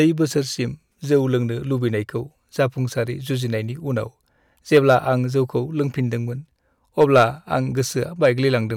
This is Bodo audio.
2 बोसोरसिम जौ लोंनो लुबैनायखौ जाफुंसारै जुजिनायनि उनाव जेब्ला आं जौखौ लोंफिनदोंमोन अब्ला आं गोसोआ बायग्लिलांदोंमोन।